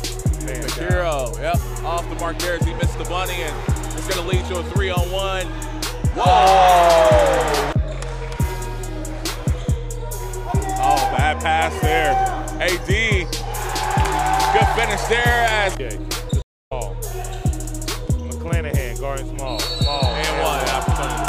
Shapiro, yep, off the mark there as he missed the bunny and it's going to lead to a three on one. Whoa! Oh, bad pass there. AD, good finish there. As okay, to Small. McClanahan guarding Small. Small. And one